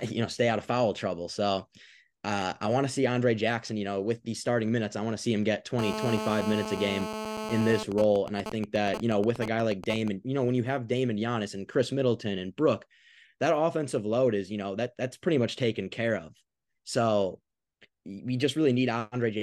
you know, stay out of foul trouble. So, uh, I want to see Andre Jackson, you know, with these starting minutes, I want to see him get 20, 25 minutes a game in this role. And I think that, you know, with a guy like Damon, you know, when you have Damon Giannis and Khris Middleton and Brook, that offensive load is, you know, that that's pretty much taken care of. So we just really need Andre